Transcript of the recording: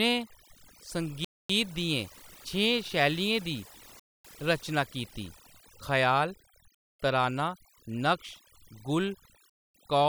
उʼनें संगीत दियें छें शैलियें दी रचना कीती : ख्याल, तराना, नक्श, गुल,